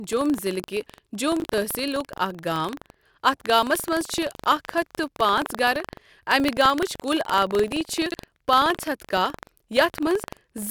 جۆم ضِلہٕ کہِ جۆم تَحصیٖلُک اَکھ گام اَتھ گامَس مَنٛز چھِ اکھ ہتھ تہٕ پانٛژ گَرٕ اَمہِ گامٕچ کُل آبٲدی چھِ پانٛژ ہتھ کَہہ یَتھ مَنٛز